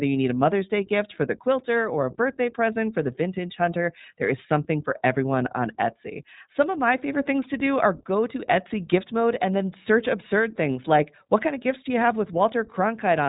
you need a Mother's Day gift for the quilter or a birthday present for the vintage hunter, there is something for everyone on Etsy. Some of my favorite things to do are go to Etsy gift mode and then search absurd things like what kind of gifts do you have with Walter Cronkite on